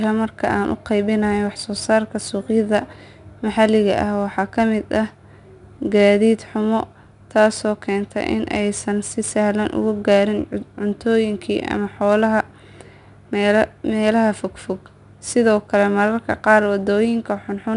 marka aan u qaybinayo wax soo saarkayga suuqyada maxaliga ah waxaa ka mid ah gaadiid xumo taasoo keenta in aanay si sahlan u gaarin cuntooyinka ama xoolaha meelaha fogfog. Sidoo kale mararka qaar waddooyinka xun